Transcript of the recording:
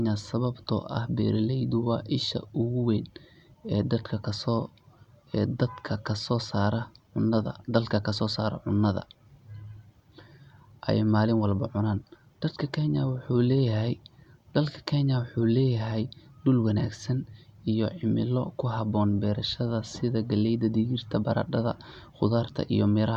sababtoo ah waa isha ugu weyn ee dalka ka soo saarto cunnada la cuno maalin walba. Dalka Kenya wuxuu leeyahay dhul wanaagsan iyo cimilada ku habboon beeralayda, taas oo suuragelisa in la beero dalagyada kala duwan sida: Galleyda Digirta Barandhada Qudradda Miraha